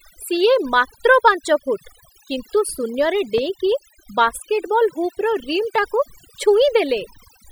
ସିଏ ମାତ୍ର ପାଞ୍ଚ ଫୁଟ୍, କିନ୍ତୁ ଶୂନ୍ୟରେ ଡେଇଁକି ବାସ୍କେଟ୍‌ବଲ୍ ହୁପ୍‌ର ରିମ୍‌ଟାକୁ ଛୁଇଁଦେଲେ!